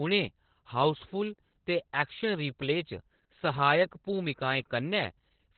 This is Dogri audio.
उʼनें हाउसफुल ते एक्शन रिप्ले च सहायक भूमिकाएं कन्नै